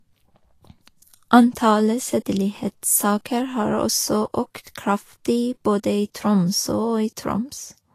Antallet sedelighetssaker har også økt kraftig, både i Tromsø og i Troms.